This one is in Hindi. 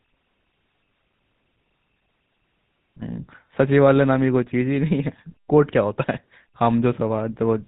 हम्म, सचिवालय नामी कोई चीज ही नहीं है कोर्ट क्या होता है हम जो सवाल जो